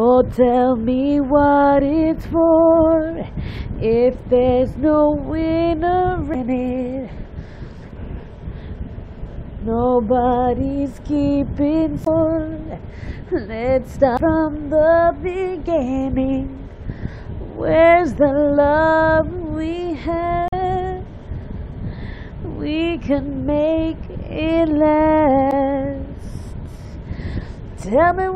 So tell me what it's for if there's no winner in it. Nobody's keeping score. Let's start from the beginning. Where's the love we had? We can make it last. Tell me